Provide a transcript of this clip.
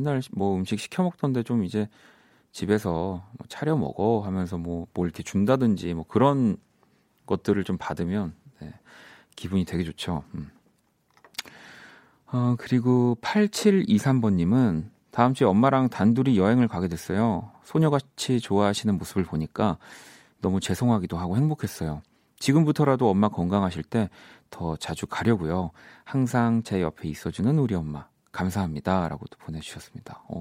맨날 뭐 음식 시켜 먹던데 좀 이제 집에서 뭐 차려 먹어 하면서 뭐, 뭘 뭐 이렇게 준다든지 뭐 그런 것들을 좀 받으면 네, 기분이 되게 좋죠. 음. 어, 그리고 8723번님은 다음 주에 엄마랑 단둘이 여행을 가게 됐어요. 소녀같이 좋아하시는 모습을 보니까 너무 죄송하기도 하고 행복했어요. 지금부터라도 엄마 건강하실 때 더 자주 가려고요. 항상 제 옆에 있어주는 우리 엄마 감사합니다라고 도 보내주셨습니다. 어,